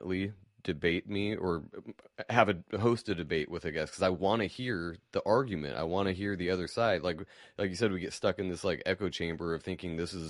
debate me or uh, have a host a debate with a guest because I want to hear the argument. I want to hear the other side. Like like you said, we get stuck in this like echo chamber of thinking this is